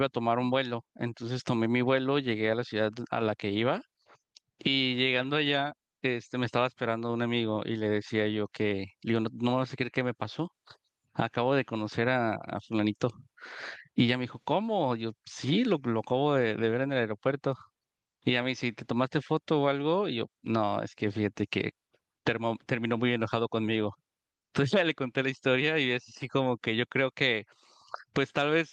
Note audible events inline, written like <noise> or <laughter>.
a tomar un vuelo. Entonces tomé mi vuelo, llegué a la ciudad a la que iba y llegando allá, este, me estaba esperando un amigo y le decía yo que, le digo, no, no me vas a creer qué me pasó. Acabo de conocer a, a fulanito Y ya me dijo, ¿cómo? Yo, sí, lo, lo acabo de, de ver en el aeropuerto. Y ya me dice, ¿te tomaste foto o algo? Y yo, no, es que fíjate que termo- terminó muy enojado conmigo. <laughs> Entonces ya le conté la historia y es así como que yo creo que, pues tal vez